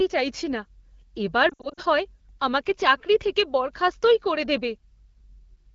চাইছি না। এবার বোধহয় আমাকে চাকরি থেকে বরখাস্তই করে দেবে।